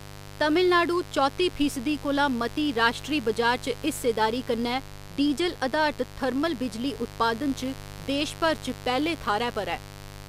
तमिलनाडु चौत्ती फीसदी कोला मती राश्ट्री बजार च हिस्सेदारी कन्नै डीजल अधारत थर्मल बिजली उत्पादन च देश भर च पैह्‌‌‌ले थाह्‌‌‌रै पर ऐ।